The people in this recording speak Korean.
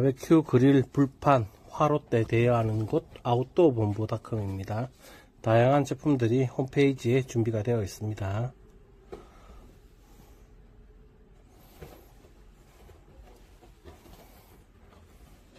바베큐 그릴 불판 화롯대 대여하는 곳 아웃도어 본보닷컴입니다. 다양한 제품들이 홈페이지에 준비가 되어 있습니다.